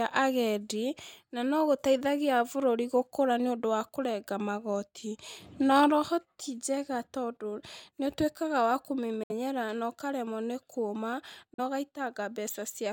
agendi. Na no gũteithagia gũkũra nĩ ũndũ wa kũrenga magoti. Na oro ho ti njega tondũ, nĩũtwĩkaga wa kũmĩmenyera na ũkaremwo nĩ kuma, ũgaitanga mbeca